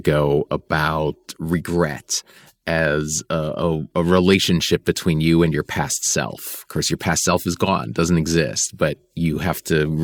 ago about regret as a, a, a, relationship between you and your past self. Of course, your past self is gone, doesn't exist, but you have to